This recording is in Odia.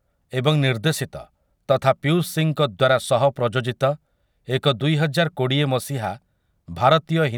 ଏବଂ ନିର୍ଦ୍ଦେଶିତ ତଥା ପୀୟୂଷ୍ ସିଂଙ୍କ ଦ୍ୱାରା ସହପ୍ରଯୋଜିତ ଏକ ଦୁଇହଜାରକୋଡ଼ିଏ ମସିହା ଭାରତୀୟ